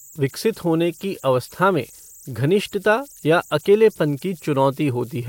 विकसित होने की अवस्था में घनिष्ठता या अकेलेपन की चुनौती होती